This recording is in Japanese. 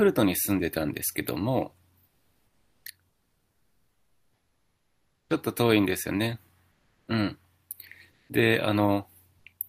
ルトに住んでたんですけども、ちょっと遠いんですよね。うん。で、あの、